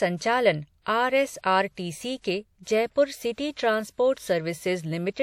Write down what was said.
संचालन R S R T C के Jaipur city transport services limited